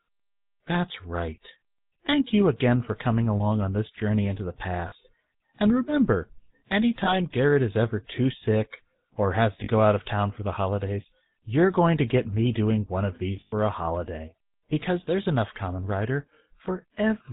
That's right. Thank you again for coming along on this journey into the past. And remember, any time Garrett is ever too sick or has to go out of town for the holidays, you're going to get me doing one of these for a holiday. Because there's enough Kamen Rider for every